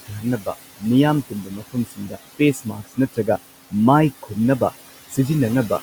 ꯍꯟꯊꯍꯟꯅꯕ ꯃꯤꯌꯥꯝ ꯇꯤꯟꯕ ꯃꯐꯝꯁꯤꯡꯗ ꯐꯦꯁ ꯃꯥꯁꯛ ꯅꯠꯇ꯭ꯔꯒ ꯃꯥꯁꯛ ꯈꯨꯝꯅꯕ ꯁꯤꯖꯤꯟꯅꯅꯕ